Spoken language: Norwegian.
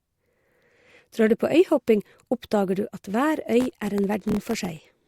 Drar du på øyhopping, oppdager du at hver øy er en verden for seg.